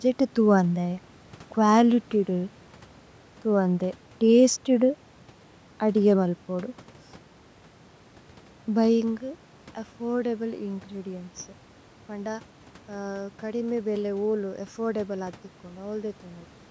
Budget തു അന്ധേ quality ദു തു അന്ധേ തസ്തേദ്। അദിഗേ മല്പോദു ബുയിന്ഗു അഫ്ഫോര്ദബ്ലേ ഇന്ഗ്രേദിഏന്ത്സ്। പന്ദ കദിമേ ബേല്ലേ ഉലു അഫ്ഫോര്ദബ്ലേ അഥിക്കുനു। അല്ല് ഥേ ഇഥേ നോദു